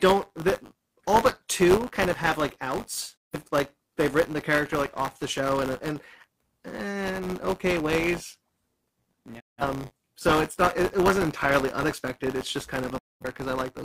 don't. The, all but two kind of have like outs. They've like they've written the character like off the show and and and okay ways. Yeah. Um. So it's not. It, it wasn't entirely unexpected. It's just kind of a because I like those